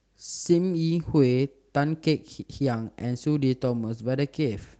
SIM Yi Hui Tan Kek Hiang and Sudhir Thomas Vadaketh